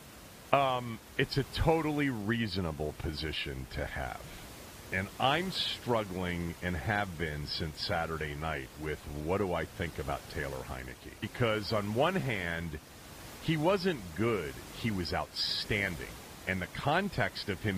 Um, it's a totally reasonable position to have. And I'm struggling and have been since Saturday night with what do I think about Taylor Heinicke? Because on one hand, he wasn't good, he was outstanding. And the context of him